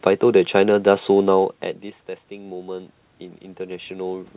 vital that China does so now at this testing moment in International